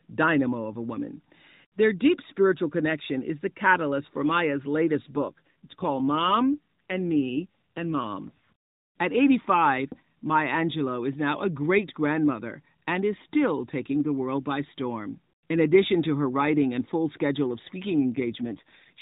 dynamo of a woman. Their deep spiritual connection is the catalyst for Maya's latest book. It's called Mom and Me and Mom. At 85, Maya Angelou is now a great grandmother and is still taking the world by storm. In addition to her writing and full schedule of speaking engagements, she